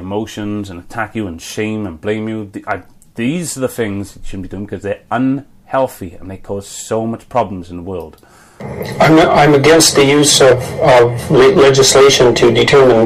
emotions and attack you and shame and blame you. The, I, these are the things you shouldn't be doing because they're un healthy and they cause so much problems in the world. I'm, I'm against the use of, of legislation to determine